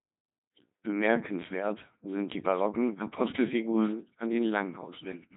Bemerkenswert sind die barocken Apostelfiguren an den Langhauswänden.